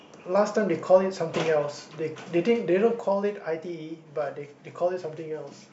last time they call it something else they they didn't they don't call it I_T_E but they they call it something else